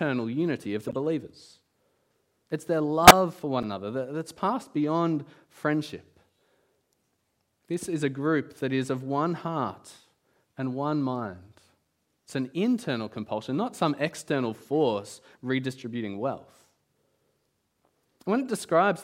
unity of the believers. It's their love for one another that's passed beyond friendship. This is a group that is of one heart and one mind. It's an internal compulsion, not some external force redistributing wealth. When it describes